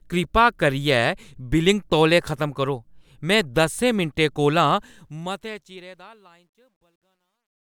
कृपा करियै बिलिंग तौले खत्म करो ! मैं दस्सें मिंटें कोला मते चिरै दा लाइन च बलगा ना आं।